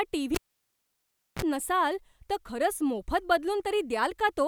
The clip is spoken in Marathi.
टीव्ही नसाल तर खरंच मोफत बदलून तरी द्याल का तो?